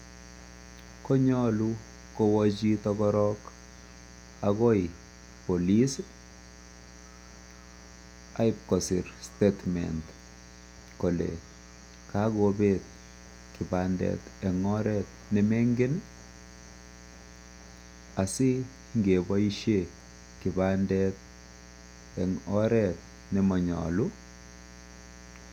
konyou kowo chito korook agoi cs} police aib kosiir statement kole kogobeet kipandet en oreet nemengen asingeboishen kipandet en oreet nemonyolu